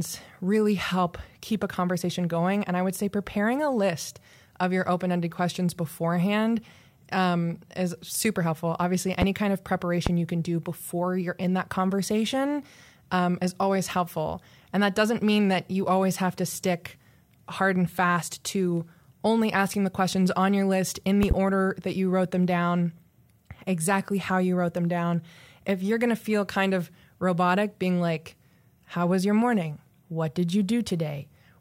really help keep a conversation going. And I would say preparing a list of your open-ended questions beforehand um, is super helpful. Obviously, any kind of preparation you can do before you're in that conversation um, is always helpful. And that doesn't mean that you always have to stick hard and fast to only asking the questions on your list in the order that you wrote them down, exactly how you wrote them down. If you're going to feel kind of robotic, being like, How was your morning? What did you do today?